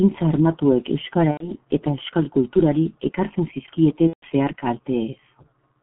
Ekintza armatuek euskarari eta euskal kulturari ekartzen zizkieten zehar-kalteez.